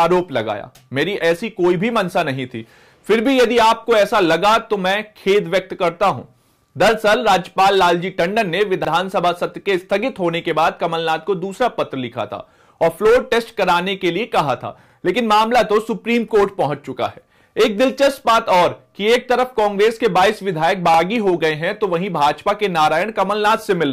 आरोप लगाया मेरी ऐसी कोई भी मनसा नहीं थी फिर भी यदि आपको ऐसा लगा तो मैं खेद व्यक्त करता हूं दरअसल राज्यपाल लालजी टंडन ने विधानसभा सत्र के स्थगित होने के बाद कमलनाथ को दूसरा पत्र लिखा था और फ्लोर टेस्ट कराने के लिए कहा था लेकिन मामला तो सुप्रीम कोर्ट पहुंच चुका है एक दिलचस्प बात और कि एक तरफ कांग्रेस के 22 विधायक बागी हो गए हैं तो वहीं भाजपा के नारायण कमलनाथ से मिल